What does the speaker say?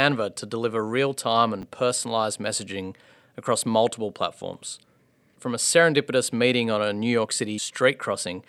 Canva to deliver real time and personalized messaging across multiple platforms. From a serendipitous meeting on a New York City street crossing,